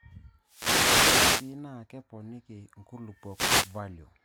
Ore sii NAA keponiki nkulupuok falio.